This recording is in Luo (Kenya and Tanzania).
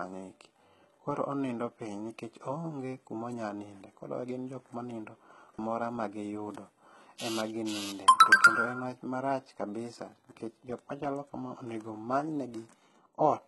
kanyo eki. Koro onindo piny nkech oonge kumo nya ninde, koro gin jok ma nindo kumora ma giyudo kendo en wach marach kabisa, nkech jokma chalo kama onego many negi ot